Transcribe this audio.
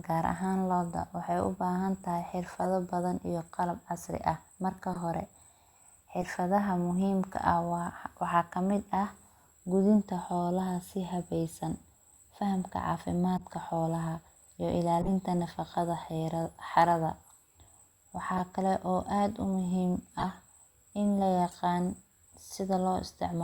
waxeey ubahan tahay xirafada badan, xirfadaha muhiimka ah waxa kamid ah gudinta xolaha, fahamka cafimaadka xoolaha iyo ilaalinta xerada xolaha, waxa kale oo muhiim ah sida loo isticmaala